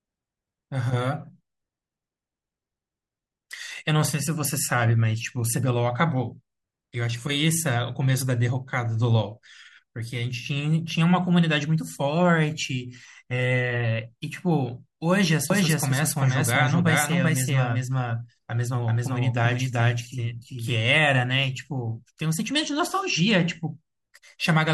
Aham. Eu não sei se você sabe, mas, tipo, o CBLOL acabou. Eu acho que foi esse ah, o começo da derrocada do LoL. Porque a gente tinha, tinha uma comunidade muito forte, é, e, tipo, hoje as pessoas que começam a jogar, não vai ser a mesma a mesma comunidade que, tem- que, que era, né? E, tipo, tem um sentimento de nostalgia, tipo, chamar a